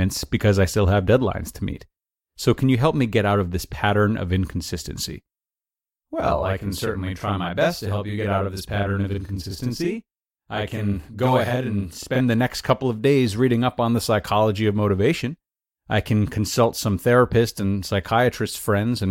because I still have deadlines to meet. So, can you help me get out of this pattern of inconsistency? Well, I can certainly try my best to help you get out of this pattern of inconsistency. I can go ahead and spend the next couple of days reading up on the psychology of motivation. I can consult some therapist and psychiatrist friends